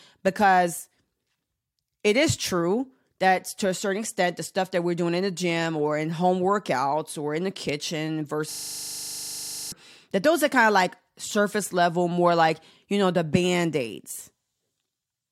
because it is true that's to a certain extent the stuff that we're doing in the gym or in home workouts or in the kitchen versus that those are kind of like surface level, more like, you know, the band aids.